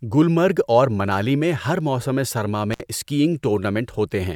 گلمرگ اور منالی میں ہر موسم سرما اسکیئنگ ٹورنامنٹ ہوتے ہیں۔